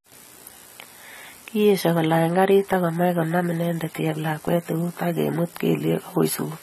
Kiesio kolany garit akomach konam inendet cheplakwet eut akemute kelyek agoi sukul